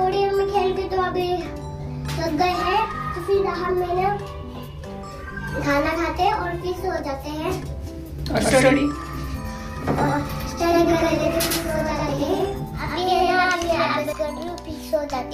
थक गए हैं तो फिर हम मैंने खाना खाते हैं और फिर सो जाते हैं और स्टडी और स्टडी कर लेते फिर सो जाते हैं अभी है ना अभी मैं अभ्यास कर रही हूँ फिर सो जाती